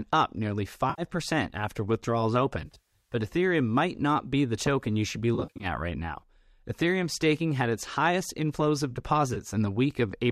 up nearly 5% after withdrawals opened, but Ethereum might not be the token you should be looking at right now. Ethereum staking had its highest inflows of deposits in the week of